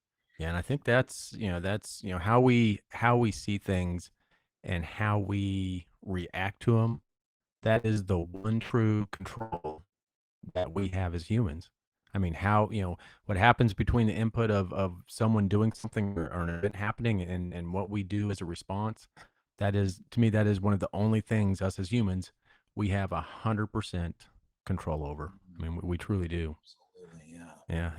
Yeah, and I think that's you know that's you know how we how we see things and how we react to them. That is the one true control that we have as humans I mean, how you know what happens between the input of of someone doing something or, or an event happening, and and what we do as a response. That is to me, that is one of the only things us as humans we have a hundred percent control over. I mean, we, we truly do. Absolutely, yeah. Yeah,